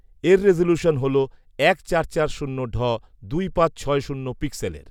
এর রেজুলেশন হলো এক চার চার শূন্য ঢ দুই পাঁচ ছয় শূন্য পিক্সেলের